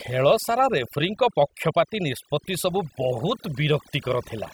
ଖେଳ ସାରା ରେଫରୀଙ୍କ ପକ୍ଷପାତୀ ନିଷ୍ପତ୍ତି ସବୁ ବହୁତ ବିରକ୍ତିକର ଥିଲା।